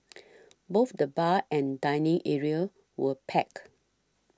both the bar and dining areas were packed